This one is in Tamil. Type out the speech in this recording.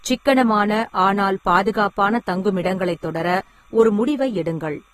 சிக்கனமான, ஆனால் பாதுகாப்பான, தங்குமிடங்களைத் தொடர ஒரு முடிவை எடுங்கள்.